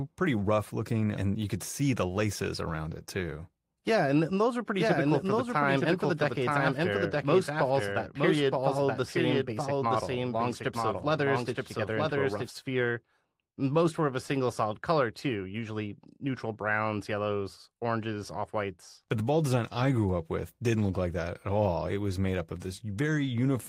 were pretty rough looking, and you could see the laces around it too. Yeah, and, and those were pretty typical for the time and for the decades after. Most balls of that period followed the same basic model long strips of leather stitched together into a rough sphere. Most were of a single solid color, too, usually neutral browns, yellows, oranges, off whites. But the ball design I grew up with didn't look like that at all. It was made up of this very uniform